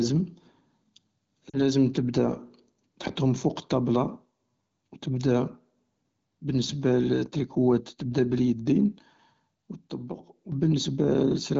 لازم، لازم تبدا تحطحم فوق الطابلة، وتبدا، بالنسبة للتريكوات تبدا باليدين و تطبق و بالنسبة للسراول